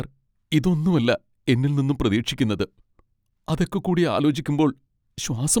ഇതൊന്നും അല്ല എന്നിൽനിന്നും പ്രതീക്ഷിക്കുന്നത്, അതൊക്കെക്കൂടി ആലോചിക്കുമ്പോൾ ശ്വാസം